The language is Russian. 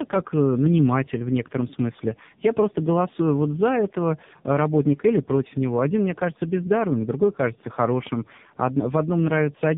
как э, наниматель предприниматель в некотором смысле. Я просто голосую вот за этого э, работника или против него. Один мне кажется бездарным, другой кажется хорошим. Одно, в одном нравятся